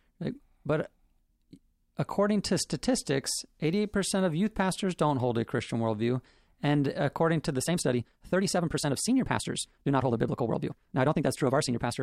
Like, but according to statistics, 88% of youth pastors don't hold a Christian worldview. And according to the same study, 37% of senior pastors do not hold a biblical worldview. Now, I don't think that's true of our senior pastor,